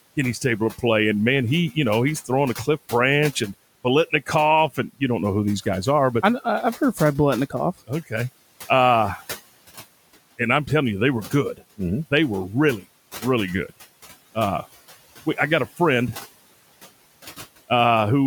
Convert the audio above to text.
Kenny Stabler play. And man, he you know he's throwing a Cliff Branch and Biletnikoff, and you don't know who these guys are, but I, have heard Fred Biletnikoff. Okay, uh, and I'm telling you, they were good. Mm-hmm. They were really, really good. Uh, we, I got a friend uh, who